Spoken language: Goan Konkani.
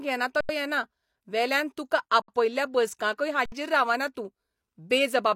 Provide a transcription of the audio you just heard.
येना तो येना वेल्यान तुका आपयल्ल्या बसकांकय हाजीर रावना तूं, बेजबाबदार